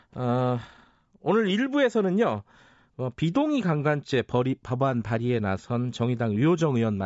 어, 오늘 1부에서는요. 어, 비동의 강간죄 벌이, 법안 발의에 나선 정의당 유호정 의원